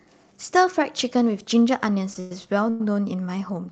Stir Fried Chicken with Ginger Onions IS Well known in My Hometown